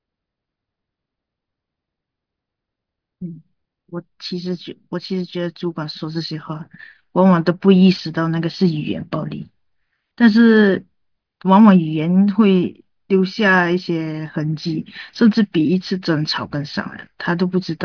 我其实觉，我其实觉得主管说这些话，往往都不意识到那个是语言暴力，但是往往语言会留下一些痕迹，甚至比一次争吵更伤人。他都不知